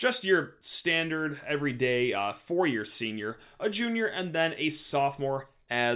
just your standard everyday uh, four-year senior, a junior, and then a sophomore as